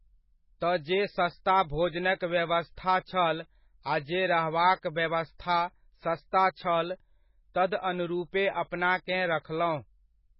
तऽ जे सस्ता भोजनक व्यवस्था छल, आ जे रहबाक व्यवस्था सस्ता छल, तदअनुरूपे अपनाकेँ रखलहुँ।